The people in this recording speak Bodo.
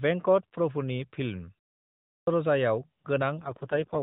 वेंकट प्रभुनि फिल्म सरोजाआव गोनां आखुथाय फाव